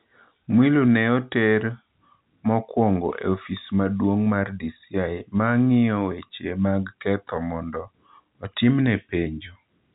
Mwilu ne oter mokuongo e ofis maduong’ mar DCI ma ng’iyo weche mag ketho mondo otimne penjo.